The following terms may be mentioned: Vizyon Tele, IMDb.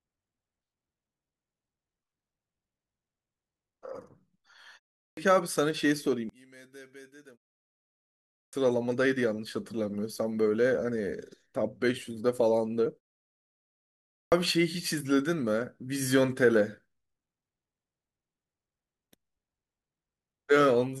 Peki abi sana şey sorayım. IMDb'de de muhtemelen sıralamadaydı yanlış hatırlamıyorsam böyle hani top 500'de falandı. Abi şeyi hiç izledin mi? Vizyon Tele. Evet, onu